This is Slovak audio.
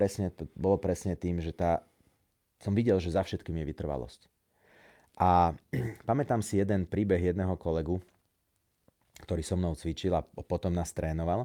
presne, bolo presne tým, že tá, som videl, že za všetkým je vytrvalosť. A pamätám si jeden príbeh jedného kolegu, ktorý so mnou cvičil a potom nás trénoval.